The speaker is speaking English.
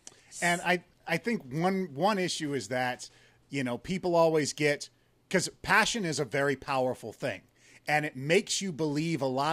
And I, I think one one issue is that you know people always get because passion is a very powerful thing and it makes you believe a lot